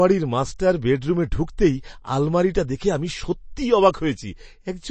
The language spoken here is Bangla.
বাড়ির মাস্টার বেডরুমে ঢুকতেই আলমারিটা দেখে আমি সত্যিই অবাক হয়েছি, একজন